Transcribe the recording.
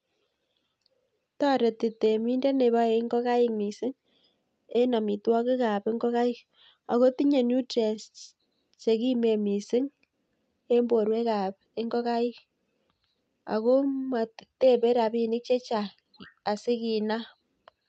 Toreti temindet neboe ing'okaik mising en amitwokikab ing'okaik ak kotinye nutrients chekimen mising en borwekab ing'okaik ak ko motebe rabinik chechang asikinaam.